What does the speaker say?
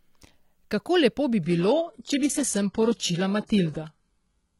Kako lepo bi bilo, če bi se sem poročila Matilda.